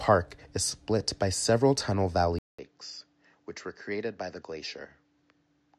Park is split by several tunnel-valley lakes, which were created by the glacier.